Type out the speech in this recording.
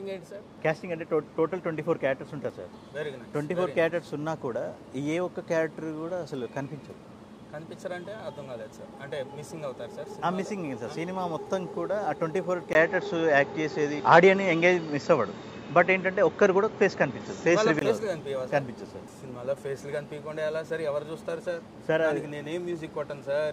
ఏంటి sir casting అంటే total twenty four characters ఉంటారు సార్ ట్వంటీ ఫోర్ క్యారెక్టర్స్ ఉన్నా కూడా ఏ ఒక్క క్యారెక్టర్ కూడా అసలు కనిపించదు కనిపించారంటే అర్థం కాలేదు సార్ అంటే మిస్సింగ్ అవుతారు సార్ ఆ మిస్సింగ్ సార్ సినిమా మొత్తం కూడా ఆ ట్వంటీ ఫోర్ క్యారెక్టర్స్ యాక్ట్ చేసేది ఆడియన్ ఎంగేజ్ మిస్ అవ్వడం బట్ ఏంటంటే ఒక్కరు కూడా ఫేస్ కనిపించదు ఫేస్ రివీల్ కనిపించదు సార్ సినిమాలో ఫేస్లు కనిపించకుండా ఎలా సార్ ఎవరు చూస్తారు సార్ సార్ అది నేను ఏం మ్యూజిక్ కొట్టను సార్